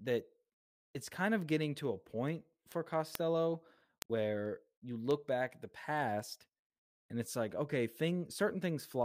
that it's kind of getting to a point for Costello where you look back at the past and it's like, okay, thing certain things